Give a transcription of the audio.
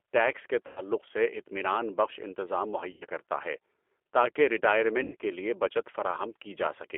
Tax کے تعلق سے اطمینان بخش انتظام مہیا کرتا ہے تاکہ ریٹائرمنٹ کے لیے بچت فراہم کی جا سکے۔